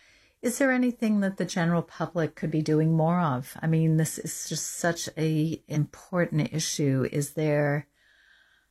is there anything that the general public could be doing more of i mean this is just such a important issue is there